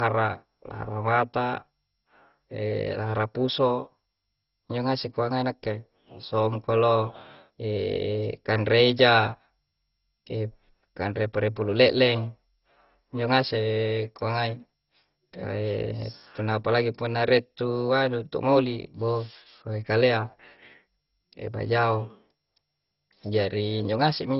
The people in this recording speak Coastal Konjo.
laha'ra, larafata, larapuso nyong aseng koangana'ke songkollo kanreja, kandre pare pulu le'leng injo ngaseng koangae. konepa lagi ponna reccu anu to'moli, bo kalea bajauo, jari injo aseng mi